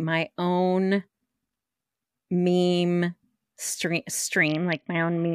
my own meme stream, stream, like my own meme